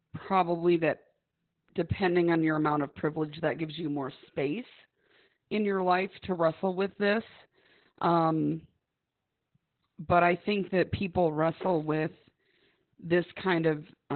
probably that depending on your amount of privilege, that gives you more space in your life to wrestle with this. Um, but I think that people wrestle with this kind of